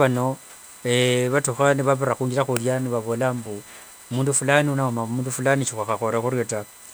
vano nivatukha nivavira khunjira khuria nivavola mbu mundu fulani uno aumao mundu fulani shikhwakhakhorere khurio taa,